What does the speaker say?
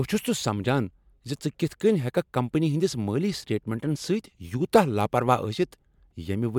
چھس نہٕ سمجان ژٕ کتھ کٔنۍ ہیککھ کمپنی ہنٛدس مٲلی سٹیٹمنٹن سۭتۍ یوتاہ لاپرواہ ٲسِتھ۔ ییٚمہ